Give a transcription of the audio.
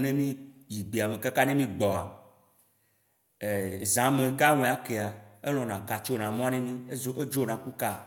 ne mi yi gbea me kaka ne migbɔa, zã me kaa nu ne kea, elɔna ka tsona mɔ ne mi. Ezo edzona Ku ka,